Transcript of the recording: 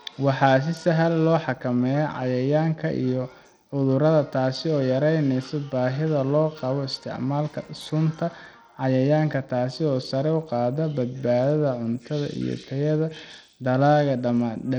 waxaa si sahlan loo xakameeyaa cayayaanka iyo cudurrada taas oo yareyneysa baahida loo qabo isticmaalka sunta cayayaanka taasoo sare u qaadda badbaadada cuntada iyo tayada dalagga